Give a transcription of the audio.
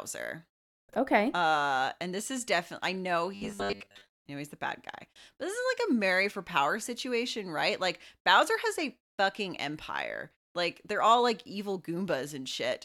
Bowser. Okay. Uh, and this is definitely, I know he's like, I know he's the bad guy, but this is like a marry for power situation, right? Like, Bowser has a fucking empire. Like, they're all like evil Goombas and shit.